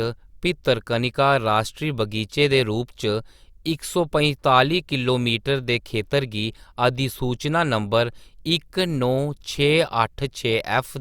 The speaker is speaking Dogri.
भितरकनिका राश्टरी बगीचे दे रूप च इक सौ पंताली किल्लोमीटर दे खेतर गी अधिसूचना नंबर इक नौ छे अट्ठ छे ऐफ्फ